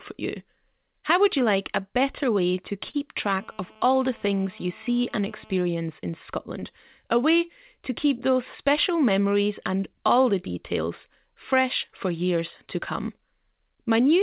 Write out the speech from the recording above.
for you. How would you like a better way to keep track of all the things you see and experience in Scotland? A way to keep those special memories and all the details fresh for years to come. My new